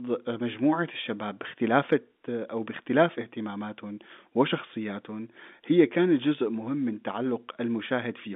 مجموعة الشباب باختلاف أو باختلاف اهتماماتهم وشخصياتهم هي كانت جزء مهم من تعلق المشاهد